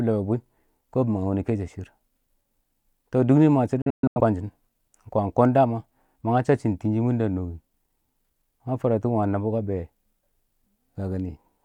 lɪkɪn bwɪm dɪ daan nɪ mang shɪdu bɪnu wɛ iɪng kɪnshɪn managari dɪ tɪnshɪn ma fwaratikɪm wangim nuba kə be